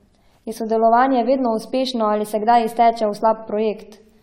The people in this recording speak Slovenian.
Je sodelovanje vedno uspešno ali se kdaj izteče v slab projekt?